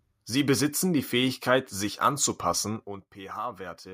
Sie besitzen die Fähigkeit, sich anzupassen und pH-Werte